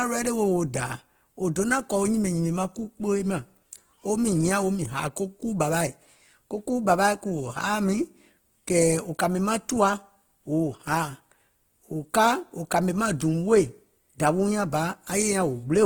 naȧŋ ready wèè wo dàà, wò donȧŋ kɔ̀ wo nyìmè nyìmè maŋ kuù kpee mȧŋ, wo miŋ hiȧŋ wo miŋ hȧȧ ko kuù ɓȧwaì, ko kuù ɓȧwaì wò haà mìŋ, kɛ̀ wò kàmè maŋ tùwa wòo haȧ, wò ka wò kȧmè maŋ dùùm woì dàwiuŋ nyȧŋ bȧ aŋ yè nyaŋ wò gbile